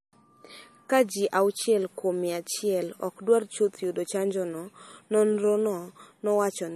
ka ji auchiel kuom mia achiel ok dwar chuth yudo chanjono, nonrono nowacho